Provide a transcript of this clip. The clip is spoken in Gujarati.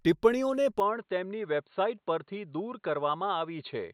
ટિપ્પણીઓને પણ તેમની વેબસાઇટ પરથી દૂર કરવામાં આવી છે.